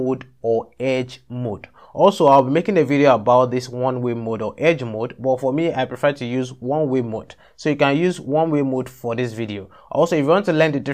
mode or edge mode. Also, I'll be making a video about this one-way mode or edge mode, but for me, I prefer to use one-way mode. So you can use one-way mode for this video. Also, if you want to learn the